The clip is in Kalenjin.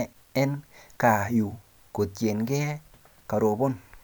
en kaa yu kotienge karoban